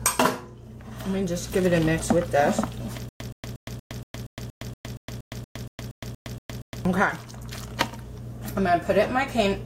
Let me just give it a mix with this. Okay. I'm going to put it in my